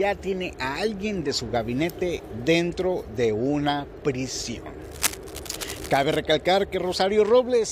ya tiene a alguien de su gabinete dentro de una prisión. Cabe recalcar que Rosario Robles